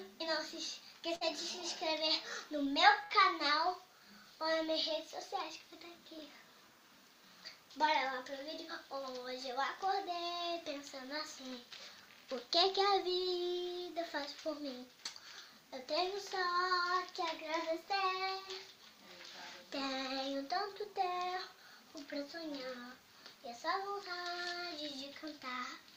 e não se esqueça de se inscrever no meu canal ou nas minhas redes sociais que vai aqui. Bora lá pro vídeo. Hoje eu acordei pensando assim, o que que a vida faz por mim? Eu tenho só que agradecer. Tenho tanto tempo o pra sonhar. E essa vontade de cantar